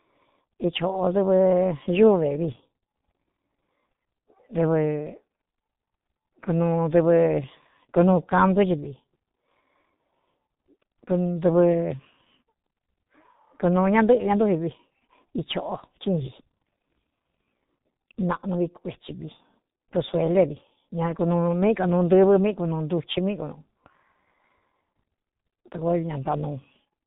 ichōꞌo dɨvɨ ñúve viɨɨdɨɨ kunuu kandún ci vi ɨɨkunūu ñantɨ́ꞌɨ ña ntúvi vi ichōꞌo chíin ci naꞌnu ví kuei vi kosuelé vi ña kn míꞌi kanuu ntɨvɨ míꞌ kunuu ntuchi míꞌi knu a koo ña ntaꞌnuu.